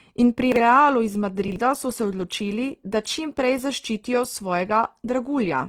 In pri Realu iz Madrida so se odločili, da čim prej zaščitijo svojega dragulja.